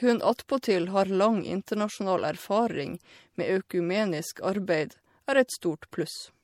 hun attpåtil har lang internasjonal erfaring med økumenisk arbeid er et stort pluss.